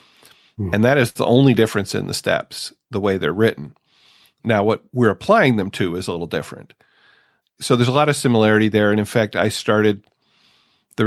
Hmm. And that is the only difference in the steps, the way they're written. Now, what we're applying them to is a little different. So there's a lot of similarity there. And in fact, I started the